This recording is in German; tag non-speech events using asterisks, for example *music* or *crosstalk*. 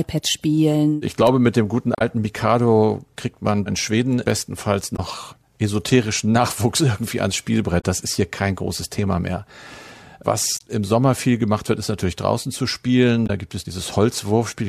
iPad spielen. Ich glaube, mit dem guten alten Mikado kriegt man in Schweden bestenfalls noch esoterischen Nachwuchs *laughs* irgendwie ans Spielbrett. Das ist hier kein großes Thema mehr. Was im Sommer viel gemacht wird, ist natürlich draußen zu spielen. Da gibt es dieses Holzwurfspiel,